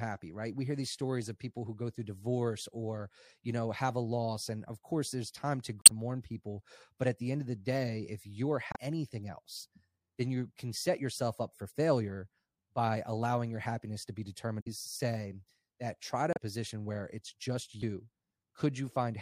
happy right we hear these stories of people who go through divorce or you know have a loss and of course there's time to mourn people but at the end of the day if your anything else then you can set yourself up for failure by allowing your happiness to be determined say that try to position where it's just you. Could you find